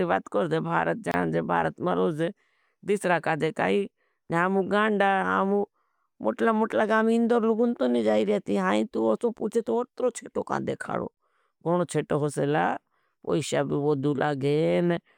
भी तोसलो। जू काई हाई कोतलो जापान काई काई कोतलो लाग। काई काई कोई पूर्या मिचे ना। तु घुणो चेटो घुणो उच्छो जाई। छूटे ने वो बोलते जतो जतो जतो